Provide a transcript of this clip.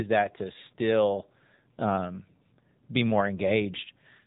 that to still um, be more engaged?